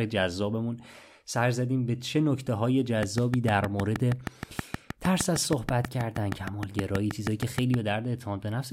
جذابمون سر زدیم به چه نکته های جذابی در مورد ترس از صحبت کردن کمالگرایی چیزایی که خیلی به درد اعتماد به نفستون